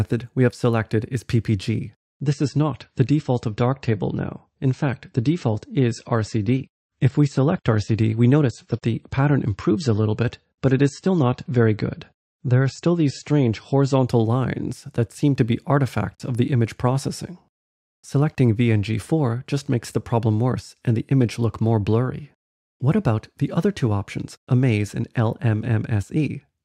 method we have selected is PPG. This is not the default of Darktable now. In fact, the default is RCD. If we select RCD, we notice that the pattern improves a little bit, but it is still not very good. There are still these strange horizontal lines that seem to be artifacts of the image processing. Selecting VNG4 just makes the problem worse and the image look more blurry. What about the other two options, Amaze and LMMSE?